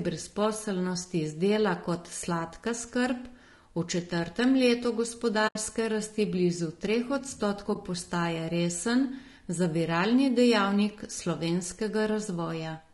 brezposelnosti zdela kot sladka skrb, v četrtem letu gospodarske rasti blizu treh odstotkov postaja resen zaviralni dejavnik slovenskega razvoja.